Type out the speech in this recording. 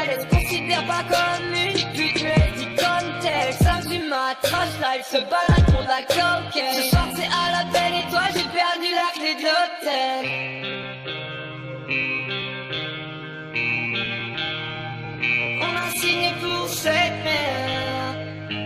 La trash life se balade pour la coquette Je soir c'est à la belle et toi j'ai perdu la clé de l'hôtel On a signé pour cette merde